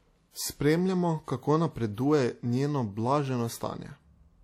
Spremljamo, kako napreduje njeno blaženo stanje.